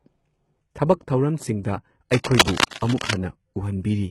ꯊꯕꯛ ꯊꯧꯔꯝꯁꯤꯡꯗ ꯑꯩꯈꯣꯏꯕꯨ ꯑꯃꯨꯛ ꯍꯟꯅ ꯎꯍꯟꯕꯤꯔꯤ